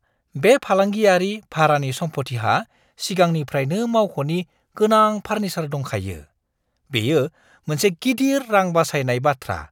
बे फालांगियारि भारानि सम्पथिहा सिगांनिफ्रायनो मावख'नि गोनां फार्निसार दंखायो; बेयो मोनसे गिदिर रां बासायनाय बाथ्रा